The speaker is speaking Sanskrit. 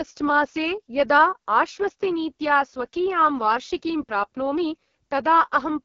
मासे यदा आश्वस्तिनीत्या स्वकीयां वार्षिकीं प्राप्नोमि तदा अहं